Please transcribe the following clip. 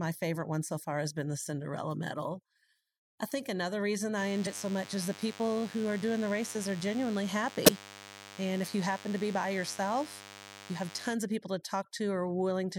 My favorite one so far has been the Cinderella medal. I think another reason I enjoy it so much is the people who are doing the races are genuinely happy. And if you happen to be by yourself, you have tons of people to talk to or willing to